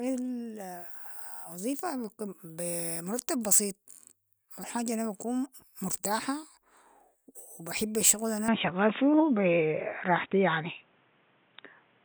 وظيفة بي مرتب بسيط، الحاجة ألانا بكون مرتاحة و بحب الشغل الانا أشغل فيهو بي راحتي يعني